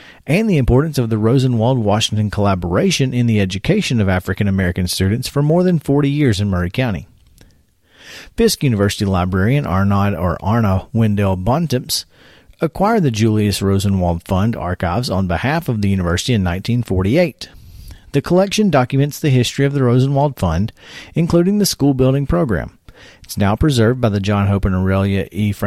and the importance of the Rosenwald Washington collaboration in the education of African American students for more than 40 years in Maury County. Fisk University librarian Arnaud or Arna Wendell Bontemps acquired the Julius Rosenwald Fund archives on behalf of the university in 1948. The collection documents the history of the Rosenwald Fund, including the school building program it's now preserved by the John Hope and Aurelia E.